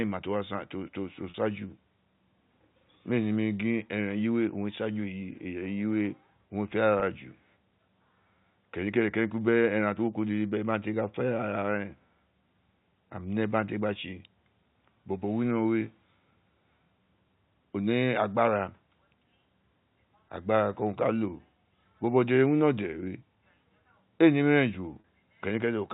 ee ma to wa saan to sa ju mi a nemi gin erun eye we owun ne saa ju eyi we owun re fe ara ju keni kede kene kun bi eran ti o wi oko dede di ee fe ara aghaan a ne bi a kele ka tse bo̦bo̦ wino̦ we o ne agbara agbara keren o ka lo̦ bo̦bo̦ de wino̦ de we ee nemi ren ju o keni kede o ka